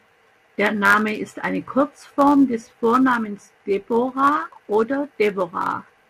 Der Name ist eine Kurzform des Vornamens Deborah oder Debora.